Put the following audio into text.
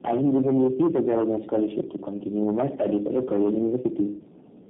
I didn't even receive A government scholarship to continue my studies at A Korean university